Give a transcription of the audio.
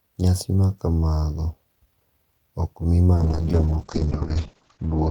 Nyasi makamago ok mi mana joma okendore luor